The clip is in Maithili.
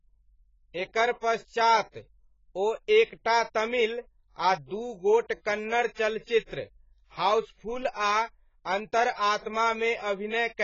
एकर पश्चात, ओ एक टा तमिल आ दू गोट कन्नड़ चलचित्र, हाउसफुल आ अन्तरात्मामे अभिनय